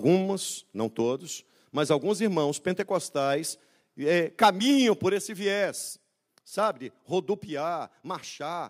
alguns, não todos, mas alguns irmãos pentecostais é, caminham por esse viés, sabe? Rodopiar, marchar,